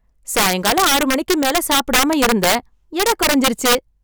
சாயங்காலம் ஆறு மணிக்கு மேல சாப்பிடாம இருந்தேன், எட குறைஞ்சுருச்சு.